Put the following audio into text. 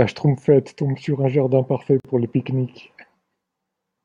Schtroumpfette tombe sur un jardin parfait pour le pique-nique...